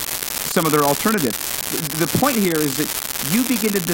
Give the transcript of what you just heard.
some other alternative. The, the point here is that you begin to